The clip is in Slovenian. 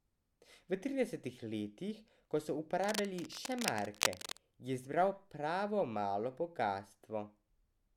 V tridesetih letih, ko so uporabljali še marke, je zbral pravo malo bogastvo.